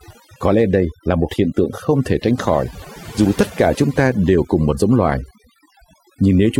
Có lẽ đây là một hiện tượng không thể tránh khỏi, dù tất cả chúng ta đều cùng một giống loài. Nhưng nếu